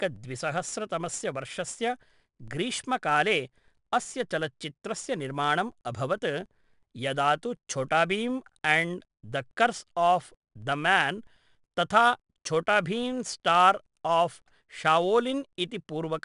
दशाधिकद्विसहस्रतमस्य वर्षस्य ग्रीष्मकाले अस्य चलच्चित्रस्य निर्माणम् अभवत्, यदा तु Chhota Bheem and the curse of Damyaan तथा छोटा भीम्मास्टर् आफ़् शाओलिन् इति पूर्वकथे